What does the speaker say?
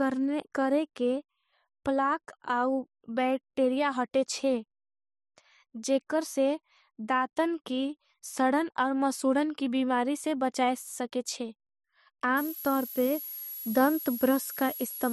करे। के प्लाक और बैटेरिया हटे चे जेकर स दातन की सडन। और मसूडन की बिवारी से बचाय सके चे आम तोर पे। दन्त ब्रस का